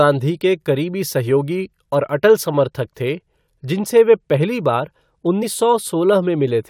गांधी के करीबी सहयोगी और अटल समर्थक थे, जिनसे वे पहली बार उन्नीस सौ सोलह में मिले